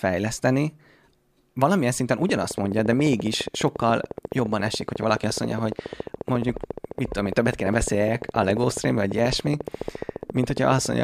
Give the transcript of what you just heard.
fejleszteni. Valamilyen szinten ugyanazt mondja, de mégis sokkal jobban esik, hogyha valaki azt mondja, hogy mondjuk, mit tudom én, többet kéne beszéljek a LEGO stream, vagy ilyesmi, mint hogyha azt mondja,